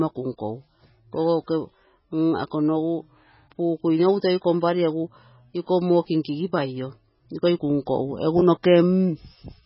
kunkou, pukui nogu toi kigipara ako moo kinkigiparo, ikoi kunkou, egu